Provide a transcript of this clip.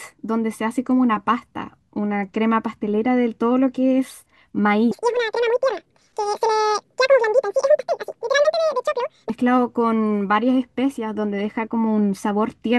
donde se hace como una pasta, una crema pastelera de todo lo que es maíz y es una crema muy tierna. que se le queda como blandita en sí, es un pastel así, literalmente de, de choclo mezclado con varias especias donde deja como un sabor tierno